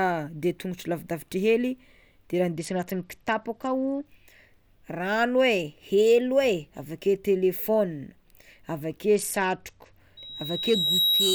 dia an-tongotro lavidavitra hely de raha ndesina agnatin'ny kitapo akao: rano e, helo e, avakeo telefôna, avakeo satroko, avakeo gote